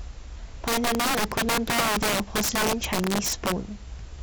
finally I could not do without a porcelain Chinese spoon